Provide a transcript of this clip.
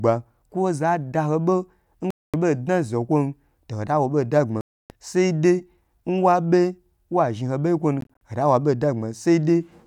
bugba kwo za da ho bo nkwo tobo dna nzokwon to hota wo bondagbm sai dei nwa be wa zhni ho saidai